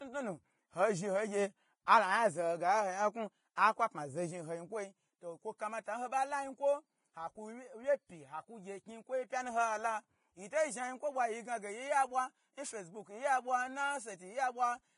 ntutnu ho zhi ho gye anayan zo ho gaya nho yanku apma zo zhni nho yin kwo yin to kwo kamata nho ba layi kwo ha ku wye pe ha ku gye kni yinkwo yinunhoye hala, yito zhan yin kwo bwa yi gna ge yi ye ya bwa n facebook, nyci bwa nna handset nge